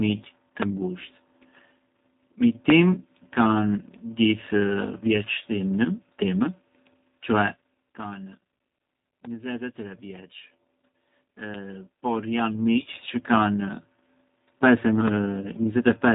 miqë të ngushtë, miqët timë kanë gjithë vjesht tim-timë, cioè kanë njëzet e tre vjeç, por janë miqë çë kanë pesemë- njëzet e